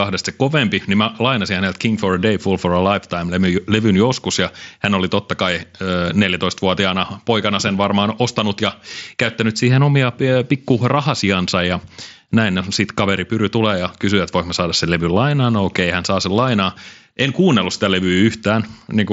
kahdesta se kovempi, niin mä lainasin häneltä King for a Day, Full for a Lifetime-levyn joskus, ja hän oli totta kai 14-vuotiaana poikana sen varmaan ostanut ja käyttänyt siihen omia pikkurahasiansa, ja näin sit kaveri Pyry tulee ja kysyy, että voiko mä saada sen levyn lainaan, no okei, okay, hän saa sen lainaa. En kuunnellut sitä levyä yhtään, niin